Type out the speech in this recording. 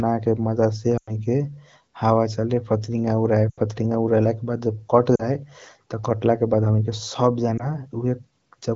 बाँके । मज़ासे हमीके हवा चले फटरिंग उदय फटरिंग उआड़ेल के बाद जब कट जय कतला के बाद हणीके सब जाना उआहाय जब